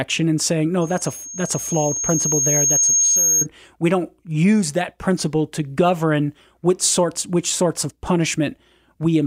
in saying, no, that's a that's a flawed principle there. That's absurd. We don't use that principle to govern which sorts which sorts of punishment we